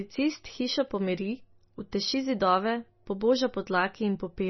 Policist hišo pomiri, uteši zidove, poboža po dlaki in po